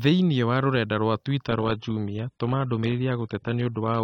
Thĩinĩ wa rũrenda rũa tũita rũa Jumia tũma ndũmĩrĩri ya gũteta nĩ ũndũ wa